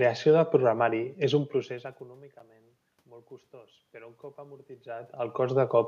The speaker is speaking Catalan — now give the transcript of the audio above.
creació de programari és un procés econòmicament molt costós però, un cop amortitzat, el cost de